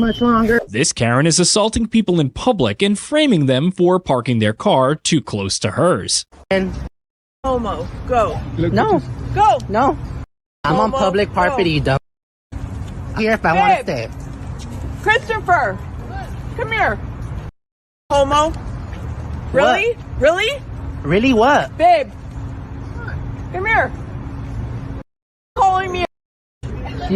much longer. This Karen is assaulting people in public and framing them for parking their car too close to hers. And Homo, go. No. Go. No. I'm Homo, on public property, go. dumb. I'm here if I want to stay. Christopher, come here. Homo. Really? What? Really? Really what? Babe. Come here. You're calling me She's